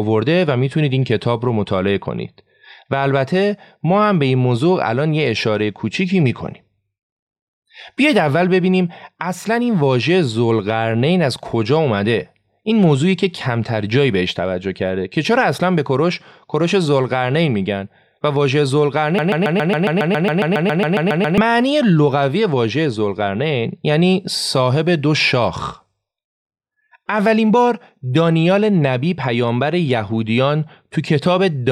اوورده و میتونید این کتاب رو مطالعه کنید و البته ما هم به این موضوع الان یه اشاره کوچیکی میکنیم بیاید اول ببینیم اصلا این واژه زلقرنین از کجا اومده این موضوعی که کمتر جایی بهش توجه کرده که چرا اصلا به کروش کروش زلقرنین میگن و واژه زلقرنین معنی لغوی واژه زلقرنین یعنی صاحب دو شاخ اولین بار دانیال نبی پیامبر یهودیان تو کتاب